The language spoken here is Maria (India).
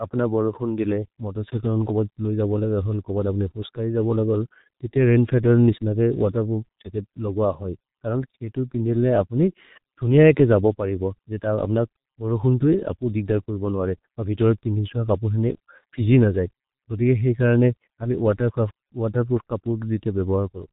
अप्न बरोहुन् देले मोतोर् च्य्च्ले कपद् लोजि द बोलगल् कपद् अप्ने खुस्करि द बोलगल्। तेते रैन् फिघ्तेर् निश्नके वतेर् प्रूफ् छेते। लोग है करन् एतु पिन्थेले अप्ने धुनिअ एके जब परिब। जेत अप्न बरोहुन् तो अपु दिग्द कर्बोन् वरे पपितोरे पिन्थे सोह कपुर् हने। फिजि न जये गोतिके हेइ कर्ने अप्ने वतेर् प्रूफ् कपुर् तो दिते बेबहर् करो